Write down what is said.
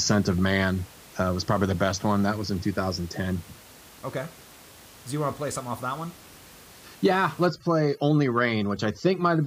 Dissent of Man uh, was probably the best one. That was in 2010. Okay. Do you want to play something off that one? Yeah, let's play Only Rain, which I think might have